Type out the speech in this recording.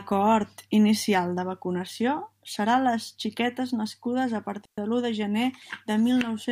cohort inicial de vacunació serà les xiquetes nascudes a partir de l'u de gener de mil nou-cents